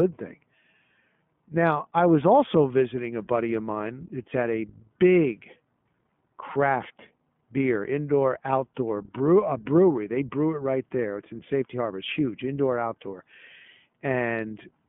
good thing. Now, I was also visiting a buddy of mine. It's at a big craft beer, indoor, outdoor, brew a brewery. They brew it right there. It's in Safety Harbor. It's huge, indoor, outdoor. And